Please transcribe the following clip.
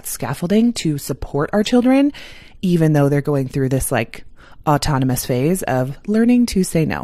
scaffolding to support our children, even though they're going through this like autonomous phase of learning to say no.